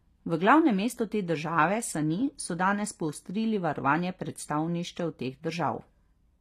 V glavnem mestu te države, Sani, so danes poostrili varovanje predstavništev teh držav.